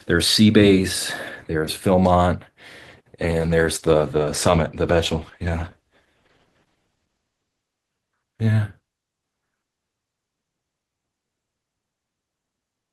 There's Sea Base, there's Philmont, and there's the the Summit, the Betchel. Yeah. Yeah.